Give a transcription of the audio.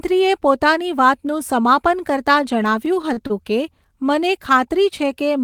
પોતાની વાતનું સમાપન કરતા જણાવ્યુંં હતું કે, મને ખાતરી છે કે